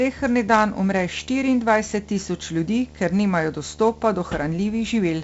sleherni dan umre štiriindvajset tisoč ljudi, ker nimajo dostopa do hranljivih živil.